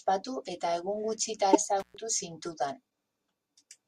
ospatu, eta egun gutxitara ezagutu zintudan.